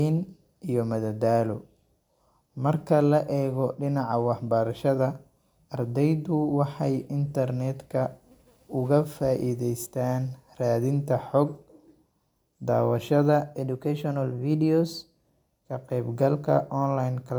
iyo madadaalo. Marka la eego dhinaca waxbarashada, ardaydu waxay internet-ka uga faa’iideystaan raadinta xog, daawashada educational videos, ka qaybgalka online